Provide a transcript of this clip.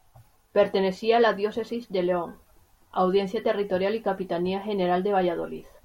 Pertenecía a la diócesis de León; audiencia territorial y capitanía general de Valladolid.